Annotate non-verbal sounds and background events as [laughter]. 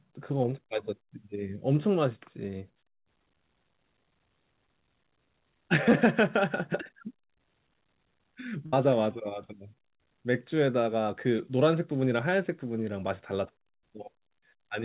그거 엄청 맛있었지. 엄청 맛있지. [laughs] 맞아, 맞아, 맞아. 맥주에다가 그 노란색 부분이랑 하얀색 부분이랑 맛이 달라졌고